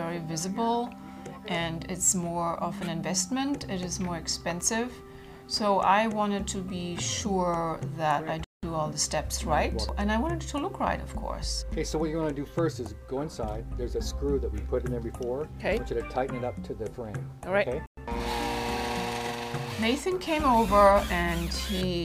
very visible, and it's more of an investment. It is more expensive. So I wanted to be sure that I do all the steps right. And I wanted it to look right, of course. Okay, so what you want to do first is go inside. There's a screw that we put in there before. Okay. I want you to tighten it up to the frame. All right. Okay? Nathan came over and he